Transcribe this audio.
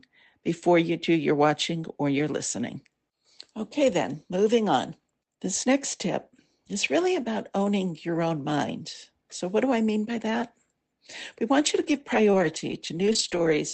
before you do your watching or your listening. Okay, then, moving on. This next tip is really about owning your own mind. So, what do I mean by that? We want you to give priority to news stories